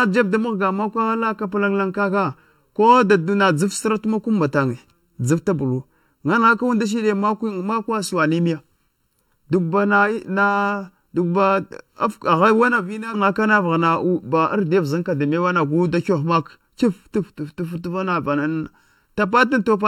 jeb da mghaga makiya ala kap lanlan kaka ko dadan dzlf sira ta makwa mbatanye dzit bulu nan nghaka umlaahide hakwa makiwa suwane miya duba na na na duba agha wina va inana nghakana vaghana arda uzhin damewe nagh da kyef mak kif kif kif tfa nabana anan tapatantopa